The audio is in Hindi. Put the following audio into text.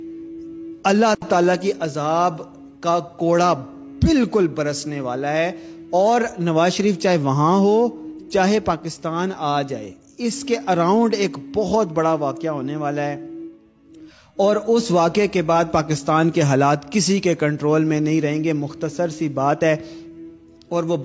अल्लाह ताला की अजाब का कोड़ा बिल्कुल बरसने वाला है और नवाज शरीफ चाहे वहां हो चाहे पाकिस्तान आ जाए इसके अराउंड एक बहुत बड़ा वाक्य होने वाला है और उस वाक़े के बाद पाकिस्तान के हालात किसी के कंट्रोल में नहीं रहेंगे मुख्तसर सी बात है और वो